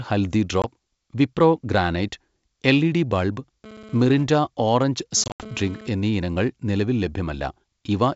haldi drop, Wipro granite LED bulb, Mirinda orange soft drink എന്നീ ഇനങ്ങൾ നിലവിൽ ലഭ്യമല്ല, ഇവ